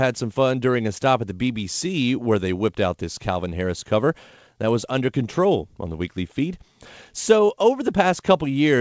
had some fun during a stop at the BBC where they whipped out this Calvin Harris cover that was under control on the weekly feed. So, over the past couple years,